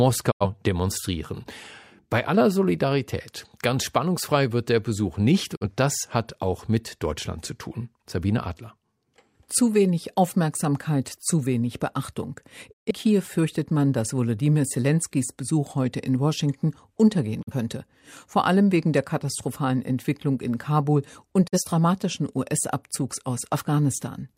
Moskau demonstrieren. Bei aller Solidarität, ganz spannungsfrei wird der Besuch nicht das hat auch mit Deutschland zu tun. Sabine Adler. Zu wenig Aufmerksamkeit, zu wenig Beachtung. Kiew fürchtet man, dass Volodymyr Zelenskys Besuch heute in Washington untergehen könnte. Vor allem wegen der katastrophalen Entwicklung in Kabul und des dramatischen US-Abzugs aus Afghanistan.